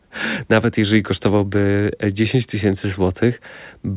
nawet jeżeli kosztowałby 10 e, tysięcy złotych,